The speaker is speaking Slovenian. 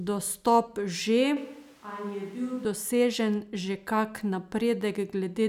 Dostop že, ali je bil dosežen že kak napredek glede